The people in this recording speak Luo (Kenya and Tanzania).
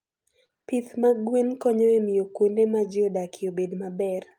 Pith mag gwen konyo e miyo kuonde ma ji odakie obed maber.